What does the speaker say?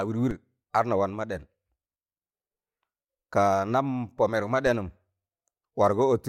lawịrwịr adnọ wan ma ɗẹn kaa nam pọ meruk mạ ɗẹnụm wargọ ọtụn